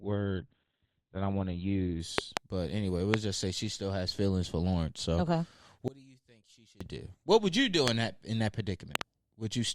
word that I want to use, but anyway, we'll just say she still has feelings for Lawrence. So, okay. what do you think she should do? What would you do in that in that predicament? Would you